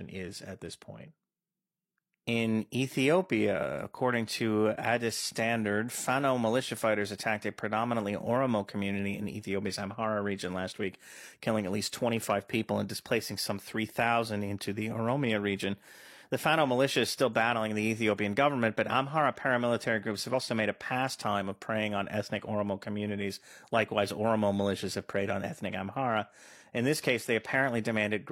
is at this point. In Ethiopia, according to Addis Standard, Fano militia fighters attacked a predominantly Oromo community in Ethiopia's Amhara region last week, killing at least 25 people and displacing some 3,000 into the Oromia region. The Fano militia is still battling the Ethiopian government, but Amhara paramilitary groups have also made a pastime of preying on ethnic Oromo communities. Likewise, Oromo militias have preyed on ethnic Amhara. In this case, they apparently demanded